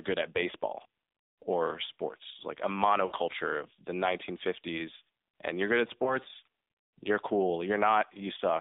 good at baseball or sports, it's like a monoculture of the 1950s, and you're good at sports, you're cool. You're not, you suck.